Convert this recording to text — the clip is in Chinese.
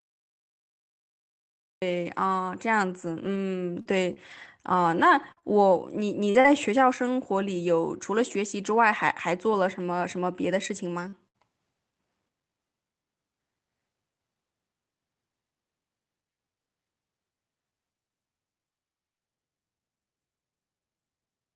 对啊，这样子，嗯，对，啊，那我你你在学校生活里有除了学习之外还，还做了什么什么别的事情吗？